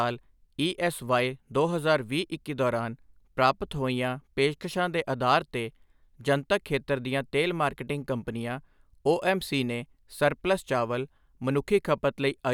ESY ਦੋ ਹਜ਼ਾਰ ਵੀਹ ਇੱਕੀ ਦੌਰਾਨ ਪ੍ਰਾਪਤ ਹੋਈਆਂ ਪੇਸ਼ਕਸ਼ਾਂ ਦੇ ਅਧਾਰ ਤੇ, ਜਨਤਕ ਖੇਤਰ ਦੀਆਂ ਤੇਲ ਮਾਰਕੀਟਿੰਗ ਕੰਪਨੀਆਂ ਓਐੱਮਸੀ ਨੇ ਸਰਪਲੱਸ ਚਾਵਲ, ਮਨੁੱਖੀ ਖਪਤ ਲਈ